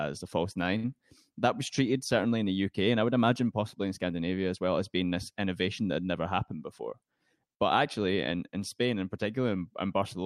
as the false nine, that was treated certainly in the UK and I would imagine possibly in Scandinavia as well as being this innovation that had never happened before. But actually, in, in Spain, in particular, in, in, Barcelona,